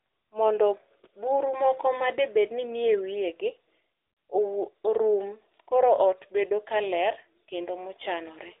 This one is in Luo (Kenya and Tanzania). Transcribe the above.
mondo buru moko madebed ni nie wiyegi orum. Koro ot bedo ka ler kendo mochanore.